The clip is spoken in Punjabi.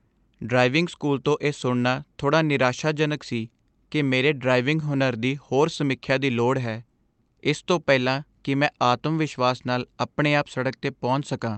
ਡ੍ਰਾਈਵਿੰਗ ਸਕੂਲ ਤੋਂ ਇਹ ਸੁਣਨਾ ਥੋੜ੍ਹਾ ਨਿਰਾਸ਼ਾਜਨਕ ਸੀ ਕਿ ਮੇਰੇ ਡ੍ਰਾਈਵਿੰਗ ਹੁਨਰ ਦੀ ਹੋਰ ਸਮੀਖਿਆ ਦੀ ਲੋੜ ਹੈ ਇਸ ਤੋਂ ਪਹਿਲਾਂ ਕੀ ਮੈਂ ਆਤਮ ਵਿਸ਼ਵਾਸ ਨਾਲ ਆਪਣੇ ਆਪ ਸੜਕ 'ਤੇ ਪਹੁੰਚ ਸਕਾਂ